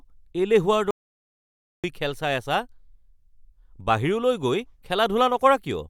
এলেহুৱাৰ বহি খেল চাই আছা? বাহিৰলৈ গৈ খেলা-ধূলা নকৰা কিয়?